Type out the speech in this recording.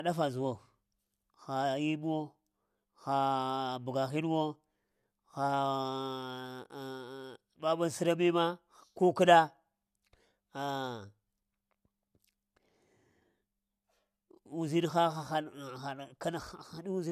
ɗafa zəwo, ha immwo, ha bəga hinwo, ha ɓaɓaŋ səra mma kukoɗa ah-uzinha hahaɗi uzinha